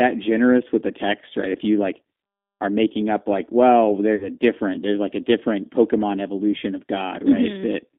that generous with the text, right? If you like are making up like, well, there's different, there's like a different Pokemon evolution of God, right? Mm-hmm. That